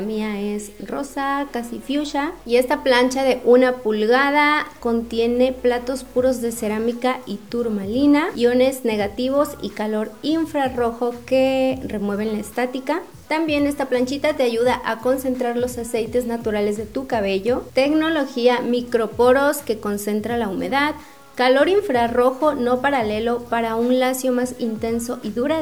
mía es rosa, casi fuchsia. Y esta plancha de una pulgada contiene platos puros de cerámica y turmalina, iones negativos y calor infrarrojo que remueven la estática. También esta planchita te ayuda a concentrar los aceites naturales de tu cabello, tecnología microporos que concentra la humedad, Calor infrarrojo no paralelo para un lacio más intenso y